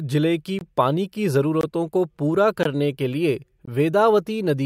जिले की पानी की जरूरतों को पूरा करने के लिए वेदावती नदी